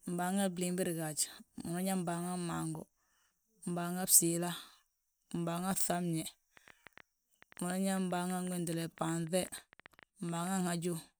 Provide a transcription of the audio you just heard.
Mbaaŋa blimbire gaaj, unan yaa mbaaŋa bmaangu, mbaaŋa bsiila, mbaaŋ bŧabñe, unan yaa mbaaŋa bhaanŧe, mbaaŋa haju.